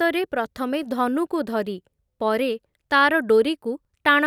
ହାତରେ ପ୍ରଥମେ ଧନୁକୁ ଧରି, ପରେ ତା’ର ଡ଼ୋରିକୁ